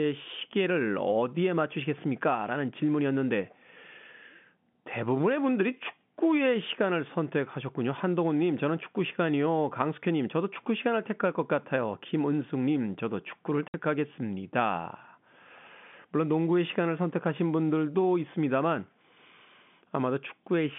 시계를 어디에 맞추시겠습니까? 라는 질문이었는데 대부분의 분들이 축구의 시간을 선택하셨군요. 한동훈님, 저는 축구 시간이요. 강숙현님, 저도 축구 시간을 택할 것 같아요. 김은숙님, 저도 축구를 택하겠습니다. 물론 농구의 시간을 선택하신 분들도 있습니다만 아마도 축구의